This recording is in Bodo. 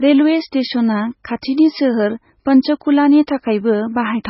रेलवे स्टेश'ना खाथिनि सोहोर पंचकुलानि थाखायबो बाहायथावना।